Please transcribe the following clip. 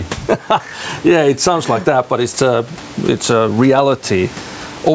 yeah, it sounds like that, but it's a, it's a reality.